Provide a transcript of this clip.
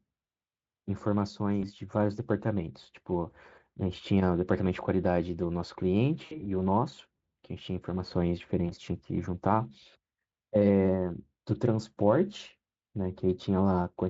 informações de vários departamentos. Tipo, a gente tinha o departamento de qualidade do nosso cliente e o nosso, que a gente tinha informações diferentes, tinha que juntar. É, do transporte, né, que aí tinha lá a